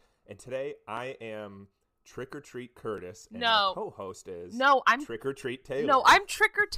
And today I am Trick or Treat Curtis, and no. co-host is no, I'm Trick or Treat Taylor. No, I'm Trick or